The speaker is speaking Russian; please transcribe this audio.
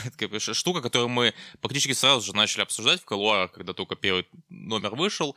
штука, которую мы практически сразу же начали обсуждать в колуарах, когда только первый номер вышел.